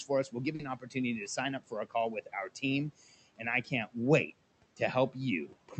for us. We'll give you an opportunity to sign up for a call with our team. And I can't wait to help you